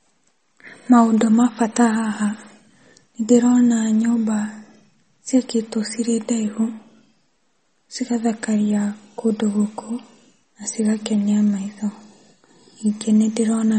Maũndũ ma bata haha, ndĩrona nyũmba ciakĩtwo cirĩ ndaihu cigathakaria kũndũ gũkũ na cigakenia maitho. Nyingĩ nĩndĩrona